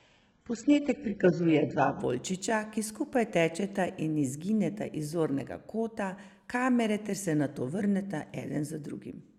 Posnetek prikazuje dva volčiča, ki skupaj tečeta in izgineta iz zornega kota kamere ter se nato vrneta eden za drugim.